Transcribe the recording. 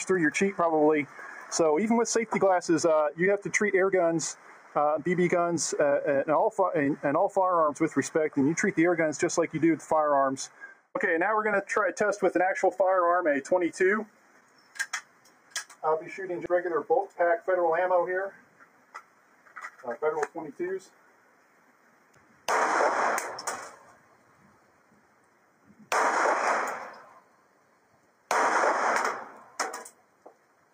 through your cheek probably. So even with safety glasses, uh, you have to treat air guns BB uh, guns uh, uh, and, all and, and, all firearms with respect, and you treat the air guns just like you do with firearms. Okay, now we're going to try a test with an actual firearm, a 22. I'll be shooting just regular bulk pack federal ammo here, uh, federal 22s.